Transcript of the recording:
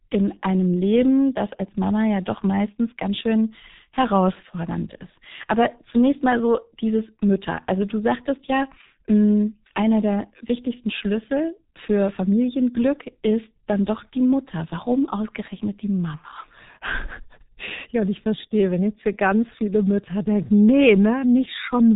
in einem Leben, das als Mama ja doch meistens ganz schön herausfordernd ist. Aber zunächst mal so dieses Mütter. Also du sagtest ja, mm, einer der wichtigsten Schlüssel für Familienglück ist dann doch die Mutter. Warum ausgerechnet die Mama? Ja, und ich verstehe, wenn jetzt hier ganz viele Mütter denken, nee, ne, nicht schon